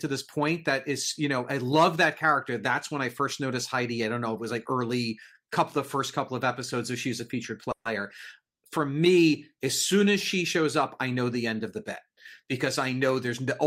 to this point. That is, you know, I love that character. That's when I first noticed Heidi. I don't know, it was like early couple, the first couple of episodes, if she's a featured player for me, as soon as she shows up, I know the end of the bet because I know there's the